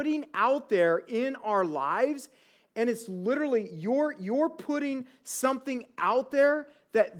out there in our lives and it's literally you're you're putting something out there that